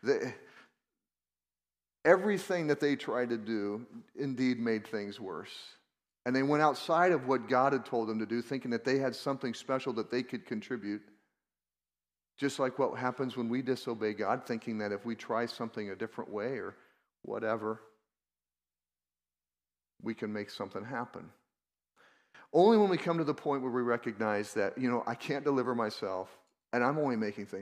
That, everything that they tried to do indeed made things worse. And they went outside of what God had told them to do, thinking that they had something special that they could contribute. Just like what happens when we disobey God, thinking that if we try something a different way or whatever, we can make something happen. Only when we come to the point where we recognize that, you know, I can't deliver myself and I'm only making things